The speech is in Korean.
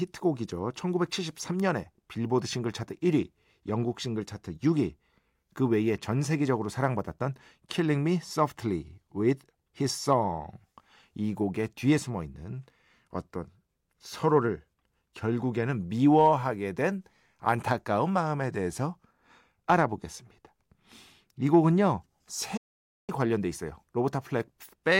히트곡이죠. 1973년에 빌보드 싱글 차트 1위, 영국 싱글 차트 6위, 그 외에 전 세계적으로 사랑받았던 Killing Me Softly with His Song. 이 곡의 뒤에 숨어 있는 어떤 서로를 결국에는 미워하게 된 안타까운 마음에 대해서 알아보겠습니다. 이 곡은요. 세 관련돼 있어요. 로버타 플렉